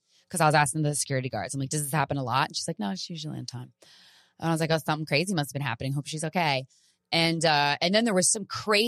because I was asking the security guards, I'm like, does this happen a lot? And she's like, no, it's usually on time. And I was like, oh, something crazy must have been happening. Hope she's okay. And uh, and then there was some crazy